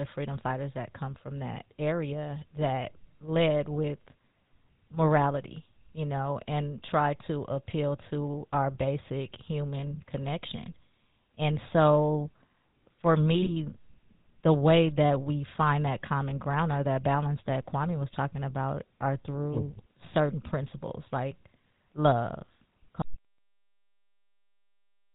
freedom fighters that come from that area that led with morality you know, and try to appeal to our basic human connection. And so for me, the way that we find that common ground or that balance that Kwame was talking about are through mm. certain principles like love,